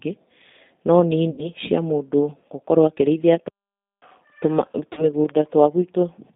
no nini cia mũndu gũkorwo akĩrĩithia tũmĩgũnda twa gwitũ